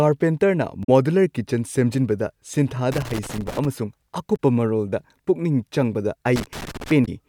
ꯀꯥꯔꯄꯦꯟꯇꯔꯅ modular kitchen ꯁꯦꯝꯖꯤꯟꯕꯗ ꯁꯤꯟꯊꯥꯗ ꯍꯩꯁꯤꯡꯕ ꯑꯃꯁꯨꯡ ꯑꯀꯨꯞꯄ ꯃꯔꯣꯜꯗ ꯄꯨꯛꯅꯤꯡ ꯆꯪꯕꯗ ꯑꯩ ꯄꯦꯟꯈꯤ꯫